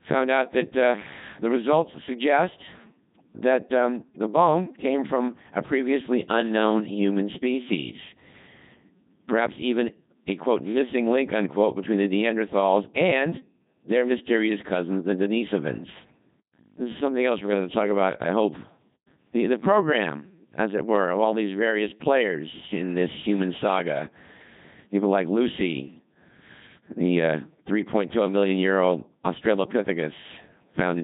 found out that uh, the results suggest that um, the bone came from a previously unknown human species. Perhaps even a quote missing link unquote between the Neanderthals and their mysterious cousins, the Denisovans. This is something else we're going to talk about, I hope. The, the program, as it were, of all these various players in this human saga. People like Lucy, the uh, 3.2 million euro Australopithecus found in